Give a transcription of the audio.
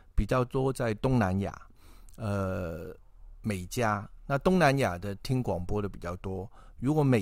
比较多在东南亚，呃，美加。那东南亚的听广播的比较多。如果美